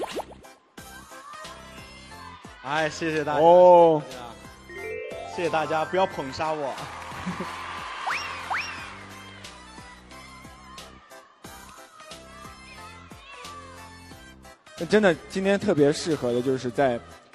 哎，谢谢大家。哦。谢谢大家，不要捧杀我。真的，今天特别适合的，就是在